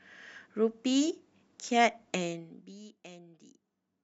Rupee Kyat and B N D